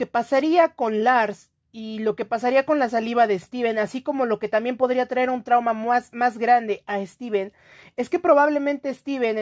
que pasaría con Lars y lo que pasaría con la saliva de Steven, así como lo que también podría traer un trauma más, más, grande a Steven, es que probablemente Steven en